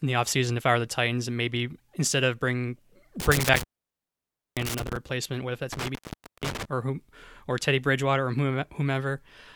the offseason if I were the Titans, and maybe instead of bring replacement. What if that's or who, or Teddy Bridgewater or whomever.